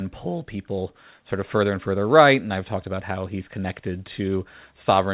then pull people sort of further and further right. And I've talked about how he's connected to sovereign